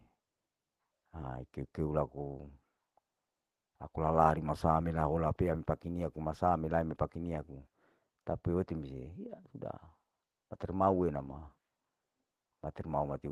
akeu kue laku aku lala rima sala mela hola pea mipake nia kumasa melai mi pake niaku, tapi mete rise riya nida, matir mau wela ma, matir mau matir